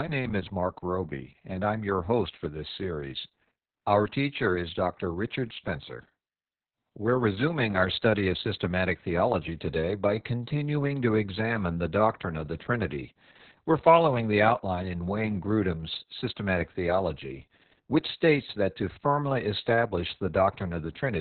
name is Marc Roby, and I'm your host for this series. Our teacher is Dr. Richard Spencer. We're resuming our study of systematic theology today by continuing to examine the doctrine of the Trinity. We're following the outline in Wayne Grudem's Systematic Theology which states that to firmly establish the doctrine of the Trinity,